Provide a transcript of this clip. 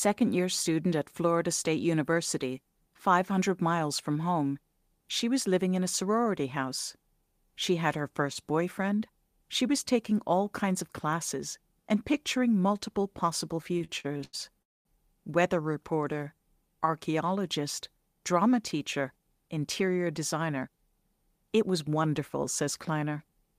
second year student at Florida State University, 500 miles from home, she was living in a sorority house. She had her first boyfriend, she was taking all kinds of classes and picturing multiple possible futures weather reporter, archaeologist, drama teacher, interior designer. It was wonderful, says Kleiner.